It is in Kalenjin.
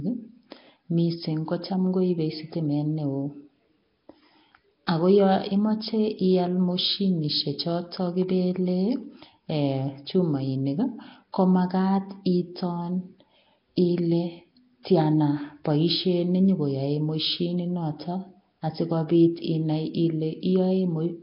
ii misink kocham koibe sitimet neo ,ako yo imoche ial moshinishechoton kibelee ee chumoinik ii komakat iton ile tiana boishet nenyokoe moshinonoton asikobit inai ile